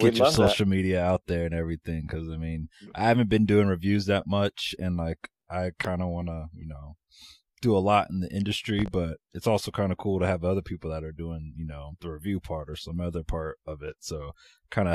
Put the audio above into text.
get your social that. media out there and everything. Cause I mean, I haven't been doing reviews that much and like I kind of want to, you know, do a lot in the industry, but it's also kind of cool to have other people that are doing, you know, the review part or some other part of it. So kind of